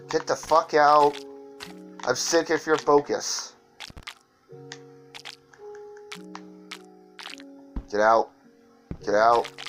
Get the fuck out. I'm sick if you're bogus. Get out. Get out.